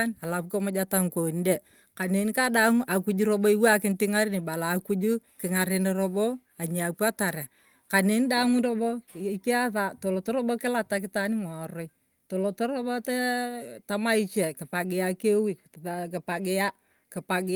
kimujata ng’iko de kaneni kadaang akuj robo lwanikinot ng’aren, ibala akuju kingaren robo aniapwataria kaneni daaangiu robo ediie sa tolot kilatak ifaan ng’ioroi, talot toma ichie kipagia akewui, kipagia, kipagia